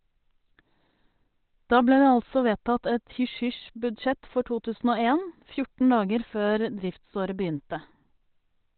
Da ble det altså vedtatt et hysj-hysj-budsjett for 2001 , 14 dager før driftsåret begynte.